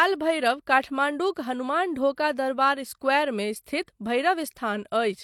कालभैरव काठमाण्डूक हनुमानढोका दरबार स्क्वायरमे स्थित भैरवस्थान अछि।